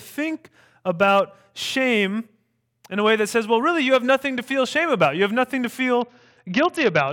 think about shame in a way that says, well, really, you have nothing to feel shame about. You have nothing to feel guilty about.